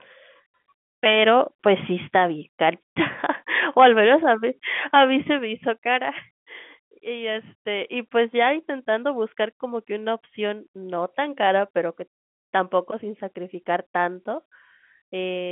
pero pues sí está bien carita, o al menos a mí, a mí se me hizo cara. Y este, y pues ya intentando buscar como que una opción no tan cara, pero que tampoco sin sacrificar tanto